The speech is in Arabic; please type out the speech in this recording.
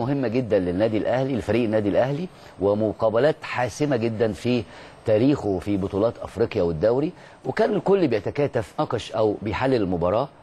مهمه جدا للنادي الاهلي لفريق النادي الاهلي ومقابلات حاسمه جدا في تاريخه في بطولات افريقيا والدوري وكان الكل بيتكاتف بيتناقش او بيحلل المباراه